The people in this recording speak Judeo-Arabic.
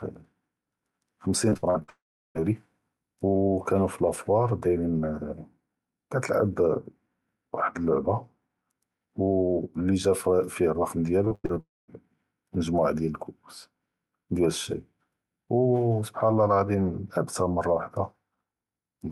חמ’סין פראנק דיאלי וכאנו פלאפואר דאירין קטלאעב אאאה וואחד אללועבה ווו לי ג’א פיה אלרקם דיאלו כירבח מז’מוועע דיאל אלכוס דיאל אלשאיי וסובחאן אללה אלעזים לעבאתהא מרה ואחדה